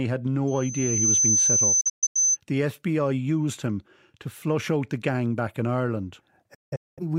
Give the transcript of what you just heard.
had no idea he was being set up. The FBI used him to flush out the gang back in Ireland. Uh, we, we,